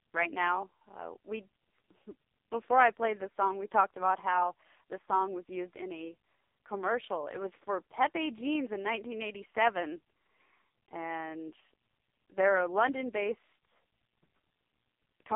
right now. Uh, we before I played this song, we talked about how the song was used in a commercial. It was for Pepe Jeans in 1987 and they're a London-based